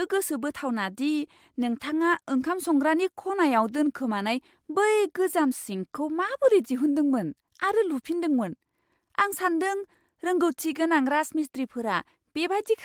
गोसोबोथावना दि नोंथाङा ओंखाम संग्रानि खनायाव दोनखोमानाय बै गोजाम सिंकखौ माबोरै दिहुनदोंमोन आरो लुफिनदोंमोन। आं सान्दों रोंगौथिगोनां राजमिस्त्रीफोरा बेबादि